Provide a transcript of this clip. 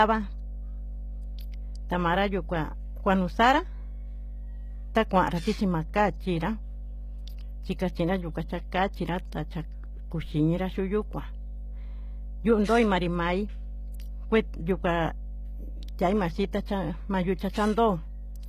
tamayu kuá kuanuu xanrá tamanuka chichi makachí chinra chika'a chinra yunuxakachí china'a xhinrá ata kuchiñenrá xuu yukuá yundói manrikuai kue yuu ka'a chai maxhitacha ma'ayu, yuu chachandó